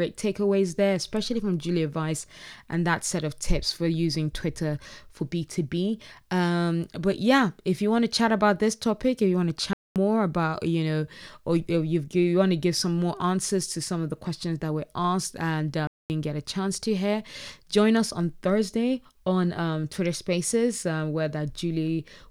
great takeaways there, especially from Julia Vyse and that set of tips for using Twitter for B2B. Um, but yeah, if you want to chat about this topic, if you want to chat more about, you know, or, you, you want to give some more answers to some of the questions that were asked and um, didn't get a chance to hear, Join us on Thursday on um, Twitter Spaces, uh, where that Julie